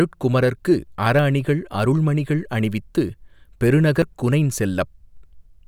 அருட்குமரர்க்கு அறஅணிகள் அருள்மணிகள் அணிவித்து பெருநகர்கு னைன்செல்லப்